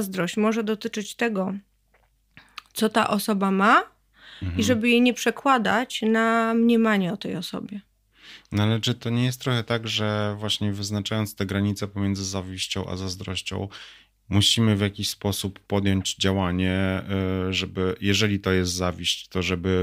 zazdrość może dotyczyć tego, co ta osoba ma, mhm. i żeby jej nie przekładać na mniemanie o tej osobie. No ale czy to nie jest trochę tak, że właśnie wyznaczając te granice pomiędzy zawiścią a zazdrością, musimy w jakiś sposób podjąć działanie, y, żeby, jeżeli to jest zawiść, to żeby